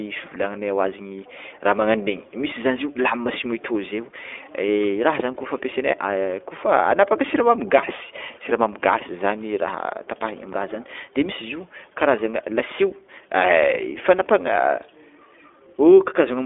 fivolagnanay azy raha magnandregny misy zany izy io lame simeto zay raha zany kôfa ampiasany kofa anapaka siramamy gasy siramamy gasy raha tapaha raha zany de misy izy io karazagna lasy fanapahana o kakazo